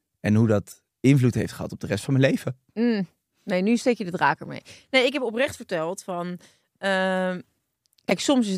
En hoe dat invloed heeft gehad op de rest van mijn leven. Mm. Nee, nu steek je de draker mee. Nee, ik heb oprecht verteld van, ehm, kijk, soms is het